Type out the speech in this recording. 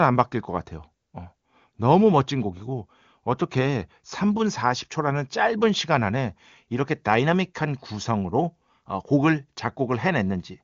안 바뀔 것 같아요. 어. 너무 멋진 곡이고 어떻게 3분 40초라는 짧은 시간 안에 이렇게 다이나믹한 구성으로 어, 곡을 작곡을 해냈는지